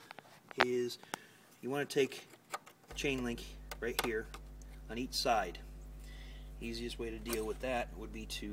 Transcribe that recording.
is you want to take chain link right here on each side Easiest way to deal with that would be to